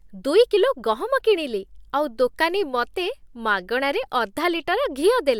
ଦୁଇ କିଲୋ ଗହମ କିଣିଲି ଆଉ ଦୋକାନୀ ମତେ ମାଗଣାରେ ଅଧା ଲିଟର ଘିଅ